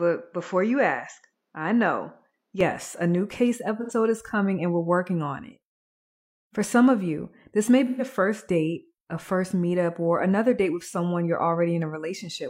but before you ask, I know, yes, a new case episode is coming and we're working on it. For some of you, this may a first date, a first meetup, or another date with someone you're already in a relationship